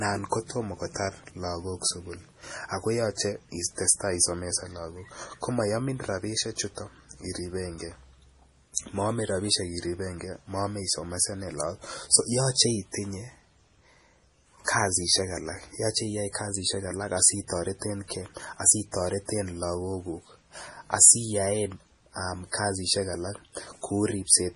ana kotom kotar lagok sukul ako yoche itestai isomesan lagok ko moyomin rabishek chuton iripengee, moyome rabishek irepengee moyome isomesanen logok so yoche itinye kazishek alak yoche iyoe kazishek alak asi toretengee asi toreten logokuk aside yaen um kazishek alak kouu ribsetab